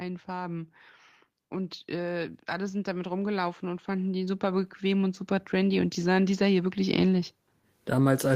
allen Farben. Und äh, alle sind damit rumgelaufen und fanden die super bequem und super trendy und die sahen dieser hier wirklich ähnlich. Damals, als